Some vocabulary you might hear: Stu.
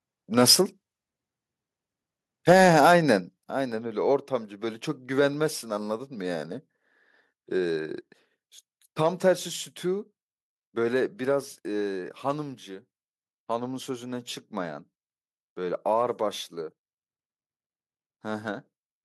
Nasıl? He aynen. Aynen öyle ortamcı böyle çok güvenmezsin anladın mı yani? E, tam tersi Stu Böyle biraz e, hanımcı, hanımın sözünden çıkmayan, böyle ağırbaşlı, hı hı,